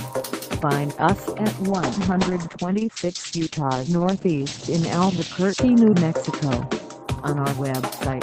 Find us at 126 Utah Northeast in Albuquerque, New Mexico on our website